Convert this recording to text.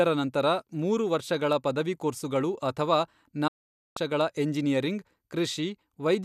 ನಂತರ ಮೂರು ವರ್ಷಗಳ ಪದವಿ ಕೋರ್ಸುಗಳು ಅಥವಾ ವರ್ಷಗಳ ಎಂಜಿನಿಯರಿಂಗ್, ಕೃಷಿ ,